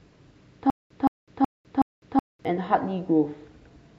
and Hartley Grove